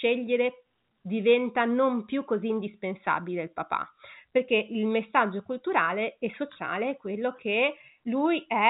scegliere diventa non più così indispensabile il papà, perché il messaggio culturale e sociale è quello che lui è